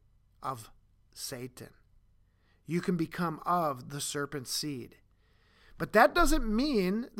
of Satan. You can become of the serpent's seed. But that doesn't mean